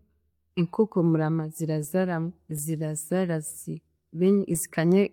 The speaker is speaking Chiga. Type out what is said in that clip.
enkoko murama zirazaara mu- zirazaara zibe zikanye